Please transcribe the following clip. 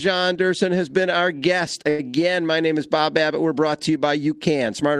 Gurujan Dourson has been our guest. Again, my name is Bob Babbitt. We're brought to you by UCAN, Smarter